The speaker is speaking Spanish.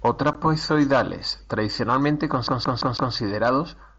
o trapezoidales tradicionalmente considerados